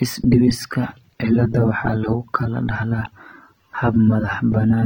Iswiidhishka, 'cillada' waxaa lagu kala dhaxlaa hab madax-bannaani